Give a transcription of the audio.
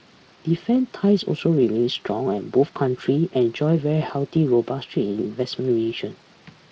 defence ties also remain strong and both country enjoy very healthy robust trade and investment relation